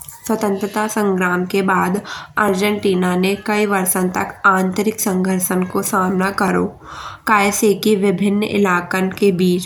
स्वतंत्रता संग्राम के बाद अर्जेंटीना ने कई वर्षों तक आंतरिक संघर्षन को सामना करो। कई से के बे भिन्न इलाकन के बीच